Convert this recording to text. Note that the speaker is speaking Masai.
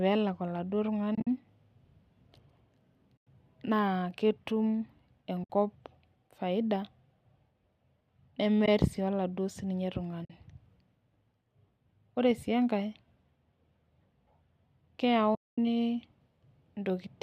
pee elak oladuo tung'ani, naa ketum enkop faida nemear sininye sii oladuo tung'ani. Ore sii enkai, keyauni intokitin